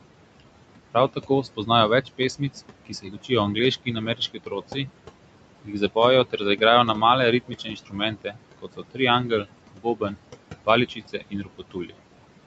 Prav tako spoznajo več pesmic, ki se jih učijo angleški in ameriški otroci, jih zapojejo ter zaigrajo na male ritmične inštrumente, kot so triangel, boben, paličice in ropotulje.